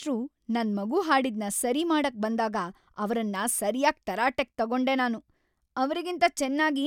ನನ್ ಮಗು ಹಾಡಿದ್ನ ಸರಿ ಮಾಡಕ್ ಬಂದಾಗ ಅವ್ರನ್ನ ಸರ್ಯಾಗ್‌ ತರಾಟೆಗ್‌ ತಗೊಂಡೆ ನಾನು, ಅವ್ರಿಗಿಂತ ಚೆನ್ನಾಗಿ